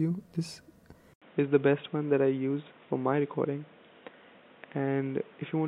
you this is the best one that I use for my recording and if you want